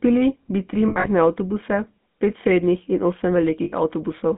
Kupili bi tri majhne avtobuse, pet srednjih in osem velikih avtobusov.